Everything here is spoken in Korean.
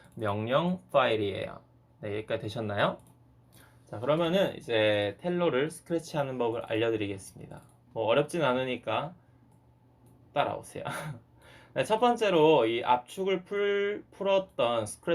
명령 파일이에요. 네, 여기까지 되셨나요? 자 그러면은 이제 텔로를 스크래치 하는 법을 알려드리겠습니다 뭐 어렵진 않으니까 따라오세요 네, 첫 번째로 이 압축을 풀, 풀었던 스크래치